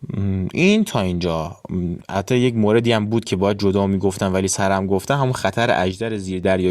این تا اینجا حتی یک موردی هم بود که باید جدا میگفتم ولی سرم گفتم همون خطر اجدر زیر دریایی